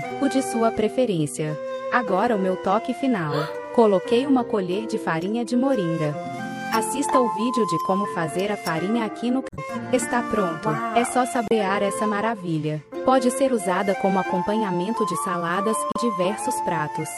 o de sua preferência. Agora o meu toque final. Coloquei uma colher de farinha de moringa. Assista o vídeo de como fazer a farinha aqui no Está pronto, é só saborear essa maravilha. Pode ser usada como acompanhamento de saladas diversos pratos.